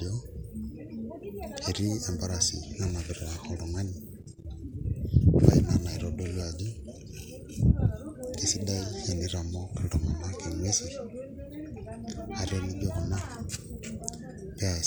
etii emparasi nanapita oltung'ani embaye ena naitodolu ajo kesidai tenitamok iltung'anak inguesi ate nijio kuna peasie